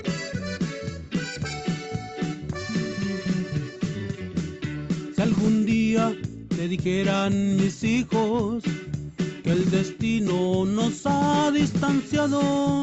Si algún día te dijeran mis hijos que el destino nos ha distanciado,